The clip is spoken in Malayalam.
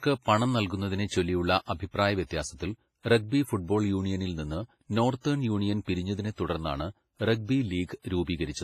പണം നൽകുന്നതിനെച്ചൊല്ലിയുള്ള അഭിപ്രായവ്യത്യാസത്തിൽ, റഗ്ബി ഫുട്ബോൾ യൂണിയനിൽ നിന്ന് നോർത്തേൺ യൂണിയൻ പിരിഞ്ഞതിനെ തുടർന്നാണ്, റഗ്ബി ലീഗ് രൂപീകരിച്ചത്.